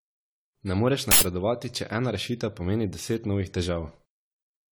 Ne moreš napredovati, če ena rešitev pomeni deset novih težav.